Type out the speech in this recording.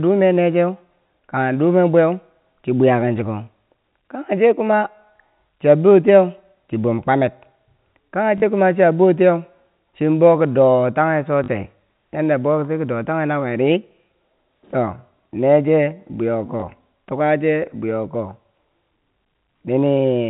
dume nee cheu kangha dume bweu chi bwiyaken chuko Kanghe che kuma chiya botiyeu chibom kwamed Kanghe che kuma chiya botiyeu che boki do- tanghe cho- chai yanda bouti dotanghe naweri to neeche bwiyon ko tukache bwiyo ko nini